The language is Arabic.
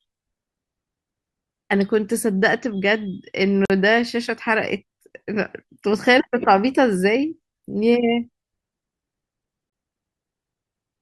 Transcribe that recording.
انا كنت صدقت بجد انه ده شاشة اتحرقت أنا- انت متخيل كنت عبيطة ازاي ياه